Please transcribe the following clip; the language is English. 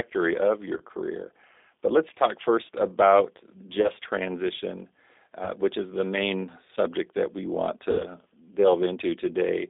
trajectory of your career. But let's talk first about just transition, uh, which is the main subject that we want to delve into today.